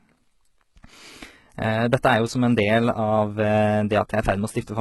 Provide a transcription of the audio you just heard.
Dette er jo som en del av det at jeg er i ferd med å stifte